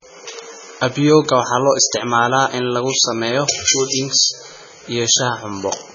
Apioca waxaa loo isticmaalaa in lagu sameeyo puddings iyo shaaha xumbo.